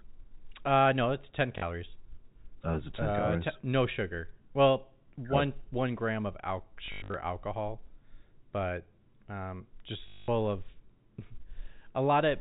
Uh, no, it's ten calories. Oh, is it ten uh, calories? no sugar. Well, oh. one oh. one gram of al- sugar alcohol, but um, just full of a lot of